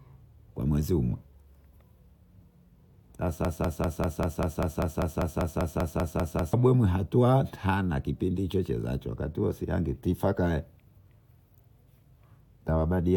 kwa mwenzi hu moja sasa wenzio hatuwatana kipindi hicho chezacho wakati huo sindagi sinagi tifakai tawabadia